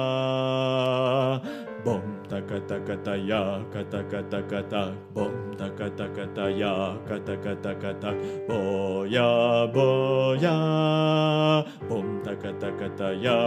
Bom katakataya katakatakatak bom ya, katakatakatak boya boya bom takatakataya